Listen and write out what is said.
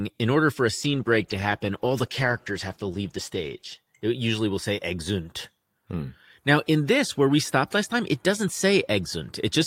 in order for a scene break to happen, all the characters have to leave the stage. It usually will say exeunt. Hmm. Now, in this, where we stopped last time, it doesn't say exeunt. It just